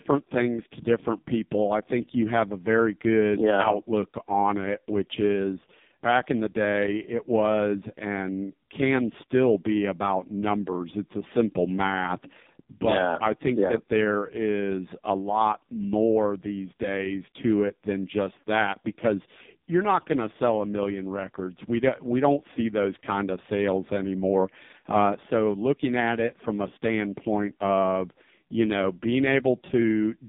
different things to different people. I think you have a very good yeah. outlook on it, which is back in the day, it was and can still be about numbers. It's a simple math but yeah, I think yeah. that there is a lot more these days to it than just that because you're not going to sell a million records. We don't we don't see those kind of sales anymore. Uh, so looking at it from a standpoint of you know being able to